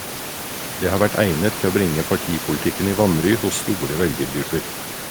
Det har vært egnet til å bringe partipolitikken i vanry hos store velgergrupper.